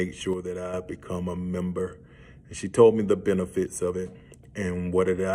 sure that I become a member. And she told me the benefits of it. And what did I